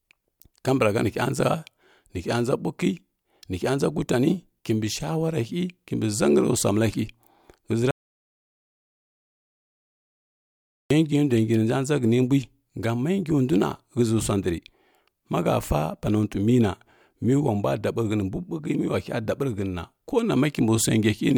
kambrahə nihə nʒa nihə nʒa ɓuki nihə nʒa kutani, kimbi shaularahə kimbi zagrasuaməli hə ghəzi waya ngi ndua ngi ninsa nʒa həni mbui sam ma nginduna ʒhəʒisua ndri mahə sa panotui mina miwambua daɓihəni, mbu ɓuki miwahə daɓirihənina konama kimbusuangi